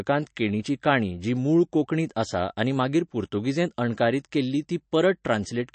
केणीची काणी जी मूळ कोंकणींत आसा आनी मागीर पुर्तुगीजेंत अणकारीत केल्ली ती परत ट्रानस्लेट